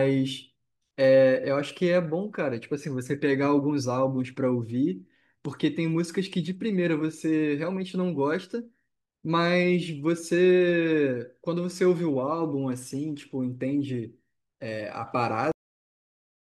Mas é, eu acho que é bom, cara, tipo assim, você pegar alguns álbuns pra ouvir, porque tem músicas que de primeira você realmente não gosta, mas você, quando você ouve o álbum assim, tipo, entende é, a parada, gostando.